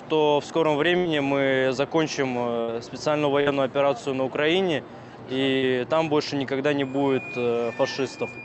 что в скором времени мы закончим э, специальную военную операцию на Украине – и там больше никогда не будет э, фашистов.